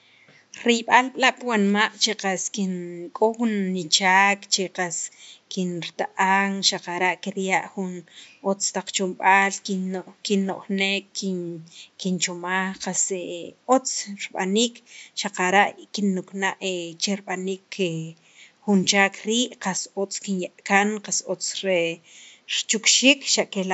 riyb'al b'la' pu wanma' che qas kin k'o jun nichaak che qas kinrita'an xaqara' kirya' jun otz taq chomb'aal, kinno'jneek, kin kinchomaj qas otz rib'aniik xaqara' kinnukna' che rib'aniik che rib'aniik jun chaak rii', qas otz kinya' kaan qas otz re richukxiik xa' kela'